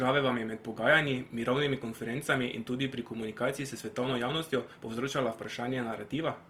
težave vam je med pogajanji, mirovnimi konferencami in tudi pri komunikaciji s svetovno javnostjo povzročalo vprašanje narativa?